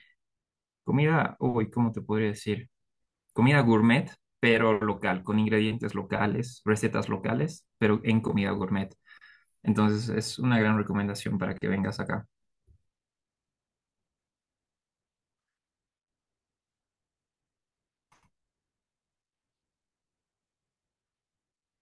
comida, uy, ¿cómo te podría decir? Comida gourmet, pero local, con ingredientes locales, recetas locales, pero en comida gourmet. Entonces es una gran recomendación para que vengas acá.